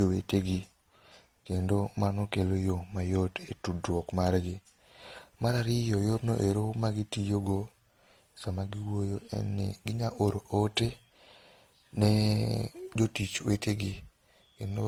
jowetegi kendo mano kelo yo mayot e tudruok margi. Mar ariyo, yorno ero ma gitiyogo sama giwuoyo en ni ginyalo oro ote ni jotich wetegi kendo